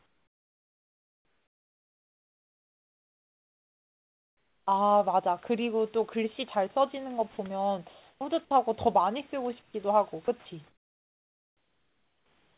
아, 맞아. 그리고 또 글씨 잘 써지는 거 보면 뿌듯하고 더 많이 쓰고 싶기도 하고, 그치?